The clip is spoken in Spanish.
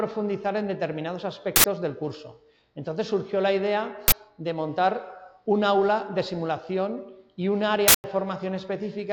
profundizar en determinados aspectos del curso. Entonces surgió la idea de montar un aula de simulación y un área de formación específica